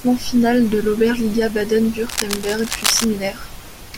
final de l'Oberliga Baden-Württemberg fut similaire.